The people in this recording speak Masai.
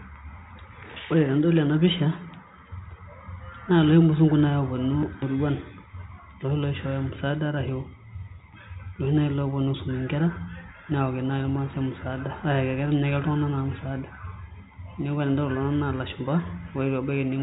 Ore tenadol ene pisha naa iloshi musungu naai ooponu imuruan iloshi loishoyo musaada arashu iloshi ooponu aisum nkera neyaki naai irmaasai musaada neeku tenadol kulo tung'anak naa ilashumba oetuo ebaiki